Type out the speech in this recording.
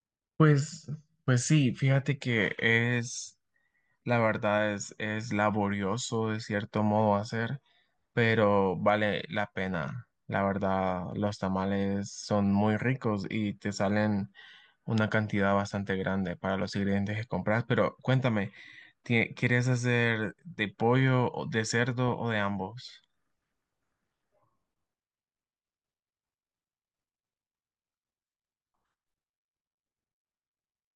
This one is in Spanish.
Pues, pues sí, fíjate que es, la verdad es, es laborioso de cierto modo hacer, pero vale la pena. La verdad, los tamales son muy ricos y te salen una cantidad bastante grande para los ingredientes que compras. Pero cuéntame, ¿tie- ¿quieres hacer de pollo, o de cerdo o de ambos?